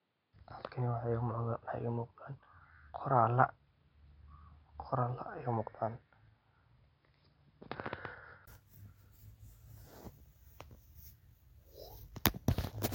Halkani way u muqdan qorala ,qorala ay u muqdan